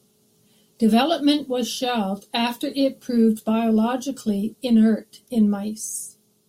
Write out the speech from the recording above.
Development was shelved after it proved biologically inert in mice.